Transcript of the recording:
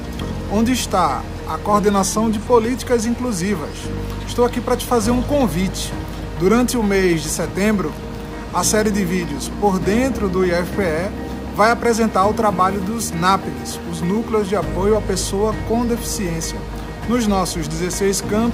onde está a coordenação de políticas inclusivas. Estou aqui para te fazer um convite. Durante o mês de setembro, a série de vídeos por dentro do IFPE vai apresentar o trabalho dos NAPDs, os Núcleos de Apoio à Pessoa com Deficiência, nos nossos 16 campi